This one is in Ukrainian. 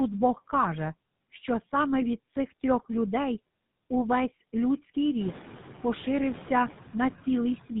Тут Бог каже, що саме від цих трьох людей увесь людський рід поширився на цілий світ.